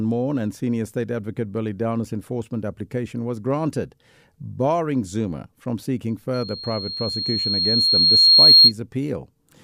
Maughan and senior state advocate Billy Downer's enforcement application was granted, barring Zuma from seeking further private prosecution against them, despite his appeal.